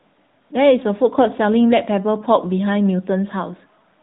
There IS A Food Court Selling Black Pepper Pork behind Milton's House